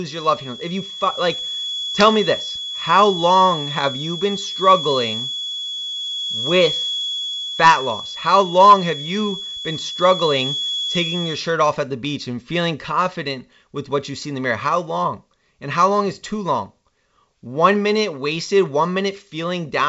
lose your love handles, if you fu- like, tell me this: How long have you been struggling with fat loss? How long have you been struggling taking your shirt off at the beach and feeling confident with what you see in the mirror? How long? And how long is too long? One minute wasted, one minute feeling down